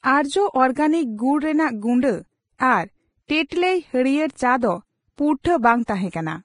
ᱟᱨᱡᱚ ᱚᱨᱜᱮᱱᱤᱠ ᱜᱩᱲ ᱨᱮᱱᱟᱜ ᱜᱩᱰᱟᱹ ᱟᱨ ᱴᱮᱴᱞᱮᱭ ᱦᱟᱹᱲᱭᱟᱹᱨ ᱪᱟ ᱰᱚ ᱯᱩᱨᱴᱷᱟᱹ ᱵᱟᱝ ᱛᱟᱦᱮᱸᱠᱟᱱᱟ ᱾